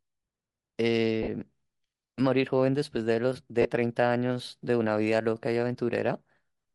Eh, Morir joven después de los de 30 años de una vida loca y aventurera